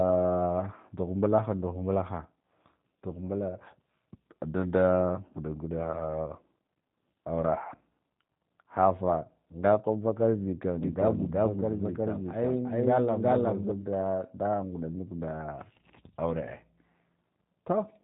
dugbulah dughbulaha dughbula a dalda nguda nguda aura hafa nga koɓ vakarbikam nga gud vakarbi kam ai nga lav da barbuga da nguɗan da nguɗa aure ai to